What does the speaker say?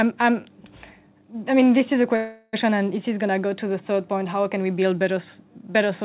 am I'm, I'm, I mean, this is a question, and this is going to go to the third point: how can we build better, better